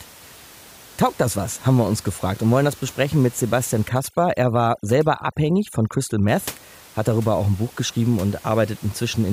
Taugt das was, haben wir uns gefragt und wollen das besprechen mit Sebastian Kasper. Er war selber abhängig von Crystal Meth, hat darüber auch ein Buch geschrieben und arbeitet inzwischen in